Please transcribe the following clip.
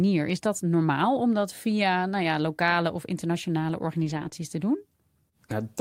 manier? Is dat normaal om dat via nou ja, lokale of internationale organisaties te doen? Nou,